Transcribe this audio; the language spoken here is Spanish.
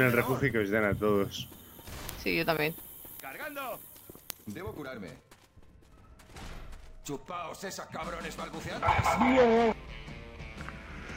el refugio y que os den a todos. Sí, yo también. ¡Cargando! Debo curarme. Chupaos esas cabrones balbuceantes.